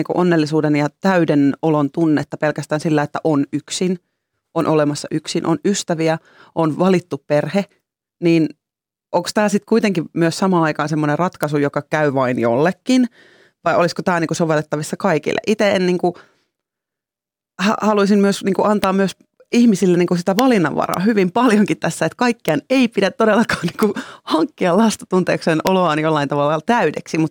niin onnellisuuden ja täyden olon tunnetta pelkästään sillä, että on yksin, on olemassa yksin, on ystäviä, on valittu perhe, niin onko tämä sitten kuitenkin myös samaan aikaan semmoinen ratkaisu, joka käy vain jollekin, vai olisiko tämä niin sovellettavissa kaikille? Itse en niin kuin, haluaisin myös niin antaa myös ihmisille niin kuin sitä valinnanvaraa hyvin paljonkin tässä, että kaikkiaan ei pidä todellakaan niin kuin hankkia lasta tunteekseen oloaan jollain tavalla täydeksi, mutta